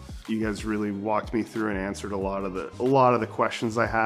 you guys really walked me through and answered a lot of the a lot of the questions I had